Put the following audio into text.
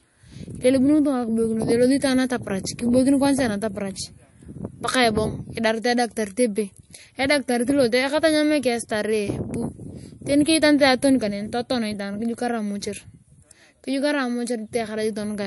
ilelebun ngitunga kiboikinos elsoi itaani kiboikin kuansai nataparach paka ebong idarit edaktarit epei edaktarit lo tayaka tanyam eke starehe bu tani keyei tani atoni kaneni kijukarae mortury teyakarai tonukae